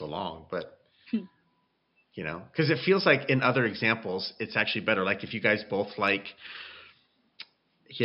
long, but hmm. you know, because it feels like in other examples, it's actually better. Like if you guys both like, you